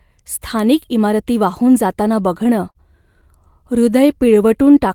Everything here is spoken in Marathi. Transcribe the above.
स्थानिक इमारती वाहून जाताना बघणं हृदय पिळवटून